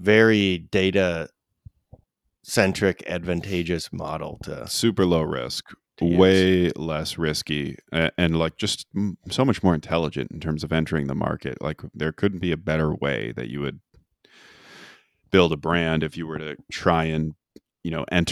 very data centric advantageous model to super low risk way less risky and, and like just m- so much more intelligent in terms of entering the market like there couldn't be a better way that you would build a brand if you were to try and you know